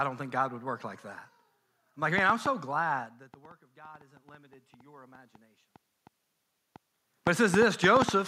don't think God would work like that. I'm like, man, I'm so glad that the work of God isn't limited to your imagination. But it says this Joseph,